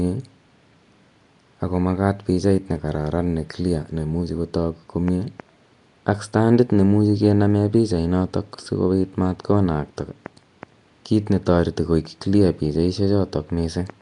ako makat pichait ne kararan ne clear ne imuchi kotak komye ak standit ne imuchi kename pichainotok si kopit mat konakta, kiit ne tareti koek clear pichaishechotok missing'.